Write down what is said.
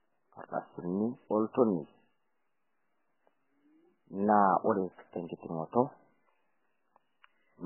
inkardasini oltonie. amu ore tenkitingoto